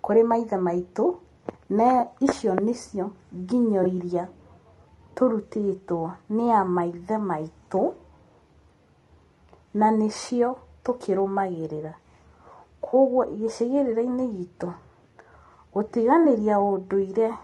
kũrĩ maithe maitũ na icio nĩcio nginyo iria tũrutĩtwo nĩ a maithe maitũ na nĩcio tũkĩrũmagĩrĩra, kuoguo gĩcigĩrĩra-inĩ gitũ, gũtiganĩria ũndũire